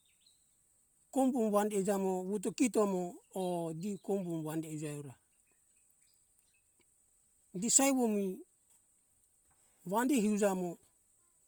kombu wande iuja mo wutu kito mo oh gi kombu wande iuja eora di sai wumu wandi iuja mo